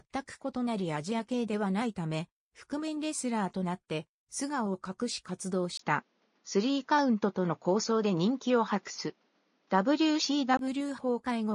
全く異なりアジア系ではないため、覆面レスラーとなって素顔を隠し活動した。スリーカウントとの構想で人気を博す。WCW 崩壊後